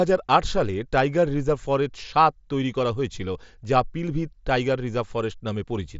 দুহাজার আট সালে টাইগার রিজার্ভ ফরেষ্ট সাত তৈরি করা হয়েছিল যা পিলভিট টাইগার রিজার্ভ ফরেষ্ট নামে পরিচিত